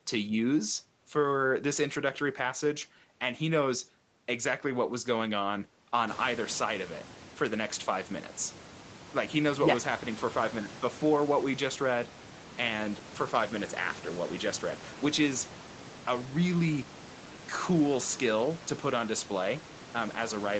to use for this introductory passage. And he knows exactly what was going on on either side of it for the next five minutes. Like he knows what yeah. was happening for five minutes before what we just read and for five minutes after what we just read, which is a really cool skill to put on display um, as a